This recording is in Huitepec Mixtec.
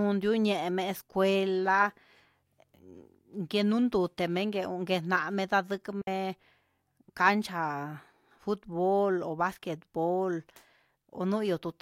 yuyenme escuela yenduntu tutemenke unke namen ndukemen cancha futbol o basquet bol uñu uu tu